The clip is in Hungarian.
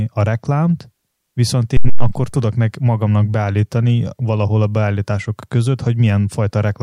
a reklámt, viszont én akkor tudok meg magamnak beállítani valahol a beállítások között, hogy milyen fajta reklámt